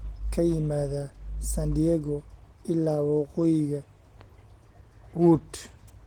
ka yimaadaa san Diego ilaa waqooyiga hwood